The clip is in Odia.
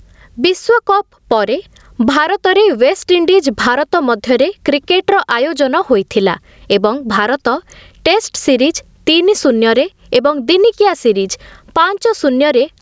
ବିଶ୍ୱକପ୍ ପରେ, ଭାରତରେ ୱେଷ୍ଟଇଣ୍ଡିଜ୍‌-ଭାରତ ମଧ୍ୟରେ କ୍ରିକେଟର ଆୟୋଜନ ହୋଇଥିଲା ଏବଂ ଭାରତ ଟେଷ୍ଟ ସିରିଜ୍ ତିନି-ଶୂନ୍ୟ ରେ ଏବଂ ଦିନିକିଆ ସିରିଜ୍ ପାଞ୍ଚ- ଶୂନ୍ୟ ରେ